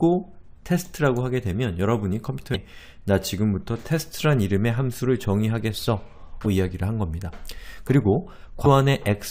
띄우고 테스트라고 하게 되면 여러분이 컴퓨터에게 나 지금부터 테스트란 이름의 함수를 정의하겠어 이야기를 한 겁니다. 그리고 괄호 안에 x와